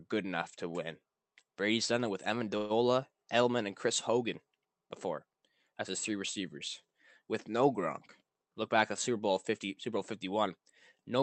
good enough to win. Brady's done it with Amendola, Elman, and Chris Hogan before as his three receivers, with no Gronk. Look back at Super Bowl 50, Super Bowl 51. No